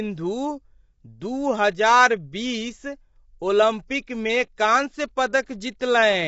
सिन्धु दू हजार बीस ओलम्पिकमे कांस्य पदक जितलनि।